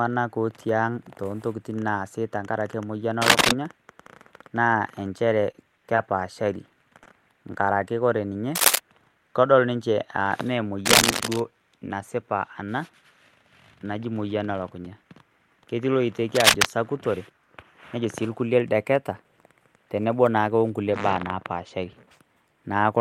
ooti aang' tontokiti naasi tenkaraki emoyian o lukunya, naa enchere kepaashari, enkaraki kore ninye, kedol ninye anaa me emoyian naa duo ena, naji emoyian o lukunya. Ketii loiteki aajo sakutore, nejo sii ilkulie ildeketa, tenebo naa o kuie baa napaashari. Neaku